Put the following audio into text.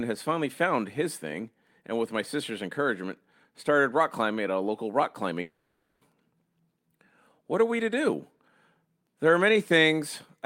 has finally found his thing, and with my sister's encouragement, started rock climbing at a local rock climbing What are we to do? There are many things